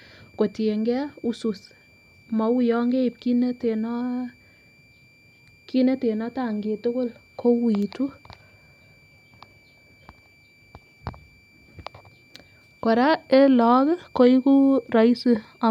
kotiyengee usus mou yon keib kit netenoo kit neteno tankit tukuk ko uitu Koraa en lok kii koiku roisi